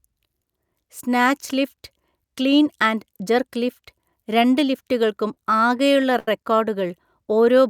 snatch lift, clean and jerk lift, രണ്ട് ലിഫ്റ്റുകൾക്കും ആകെയുള്ള റെക്കോർഡുകൾ ഓരോ